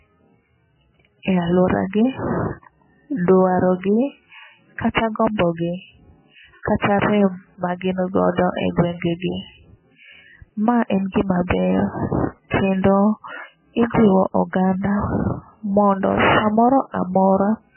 e aluora gi dwaro gi kata gombo gi kata rem ma gin godo e gwenge gi. Ma en gima ber kendo ijiwo oganda mondo samoro amora